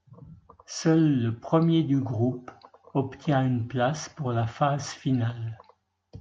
Seul le premier du groupe obtient une place pour la phase finale.